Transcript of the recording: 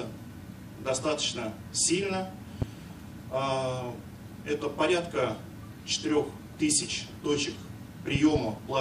достаточно сильно. А, это порядка 4000 точек приема